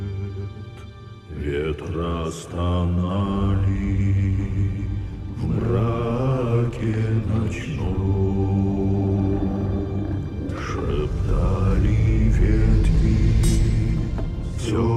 Ветра стонали в мрак.